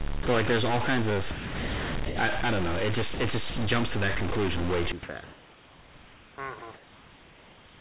But like, there's all kinds of, I, I don't know. It just it just jumps to that conclusion way too fast. Mm-hmm.